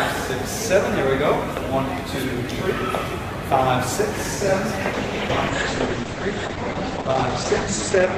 six, seven. Here we go. One, two, three, five, six, seven. One, two, three, five, six, seven.